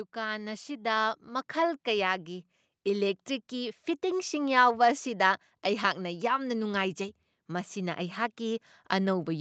ꯗꯨꯀꯥꯟ ꯑꯁꯤꯗ ꯃꯈꯜ ꯀꯌꯥꯒꯤ ꯏꯂꯦꯛꯇ꯭ꯔꯤꯛꯀꯤ ꯐꯤꯇꯤꯡꯁꯤꯡ ꯌꯥꯎꯕ ꯑꯁꯤꯗ ꯑꯩꯍꯥꯛꯅ ꯌꯥꯝꯅ ꯅꯨꯡꯉꯥꯏꯖꯩ ꯫ ꯃꯁꯤꯅ ꯑꯩꯍꯥꯛꯀꯤ ꯑꯅꯧꯕ